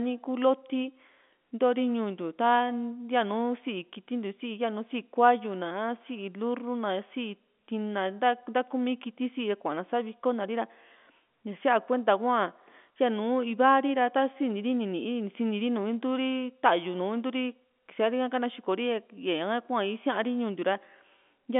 ku loti ntori ñuu ntiu ta yanu sii kiti ntiu si´i yanu si´i kuayu na a si´i lurru na si´i tina ntakumi kiti s´i kuana saviko na ri ra ña síaa kuenta hua yanu iva ri ra ta ni sini ri, ní siní´ri nùù intu ti ta´yu nùù inturi ni kisari ka kana xiko ri ra ña´ka hua isíari ñuu ntiu ra